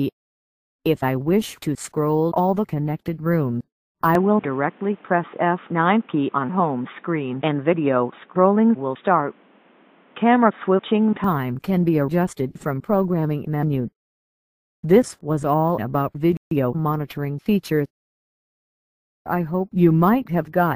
if I wish to scroll all the connected room, I will directly press f 9 key on home screen and video scrolling will start. Camera switching time can be adjusted from programming menu. This was all about video monitoring features. I hope you might have got